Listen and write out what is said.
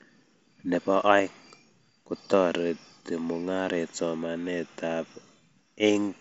nebo aeng, kotoreti mungaret somanetab eng